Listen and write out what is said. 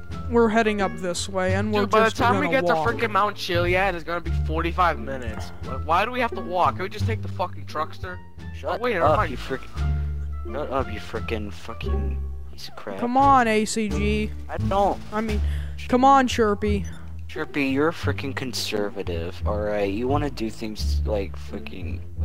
we're heading up this way, and we're Dude, by the time we get walk. to freaking Mount Chiliad, it's gonna be 45 minutes. Why do we have to walk? Can we just take the fucking truckster? Oh, shut oh, wait, up, you freaking! Shut up, you freaking fucking piece of crap. Come on, ACG. I don't. I mean, come on, Chirpy. Trippy, you're a freaking conservative, alright? You want to do things like freaking.